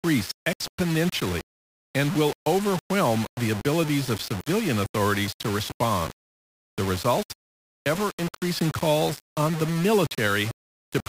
increase exponentially and will overwhelm the abilities of civilian authorities to respond. The result? ever increasing calls on the military to